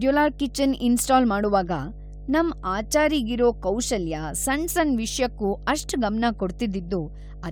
modular kitchen install ಮಾಡೋವಾಗ ನಮ್‌ ಆಚಾರಿಗಿರೋ ಕೌಶಲ್ಯ, ಸಣ್‌ ಸಣ್ ವಿಷ್ಯಕ್ಕೂ ‌ಅಷ್ಟ್ ಗಮ್ನ ಕೊಡ್ತಿದ್ದಿದ್ದು